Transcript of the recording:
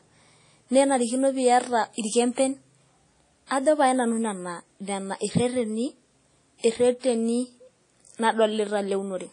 nenarikino pee iyata irkemben. ajo pae nanu nena, ireteni, ladolita leunore,